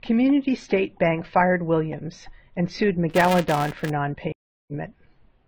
Community State Bank fired Williams and sued Megaladon for nonpayment.